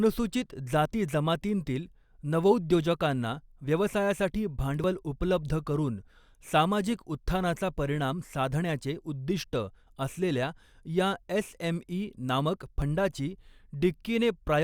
अनुसूचित जाती जमातींतील नवौद्योजकांना व्यवसायासाठी भांडवल उपलब्ध करून सामाजिक उत्थानाचा परिणाम साधण्याचे उद्दिष्ट असलेल्या या एसएमई नामक फंडाची डिक्कीने